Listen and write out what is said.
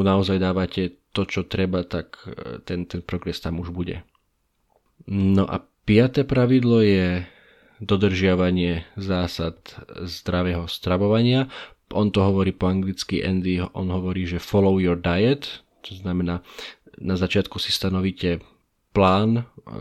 naozaj dávate to, čo treba, tak e, ten, ten progres tam už bude. No a piaté pravidlo je dodržiavanie zásad zdravého stravovania. On to hovorí po anglicky, Andy, on hovorí, že follow your diet, to znamená, na začiatku si stanovíte plán, e,